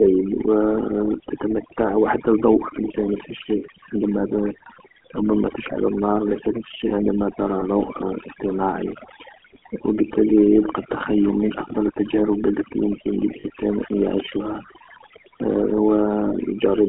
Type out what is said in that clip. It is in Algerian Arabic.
الليل و تتمتع و حتى الضوء ليس نفس الشيء عندما ربما تشعل النار ليس نفس الشيءعندما ترى ضوء اصطناعي و بالتالي يبقى التخيم من أفضل التجارب التي يمكن للانسان أن يعيشها و يجربها.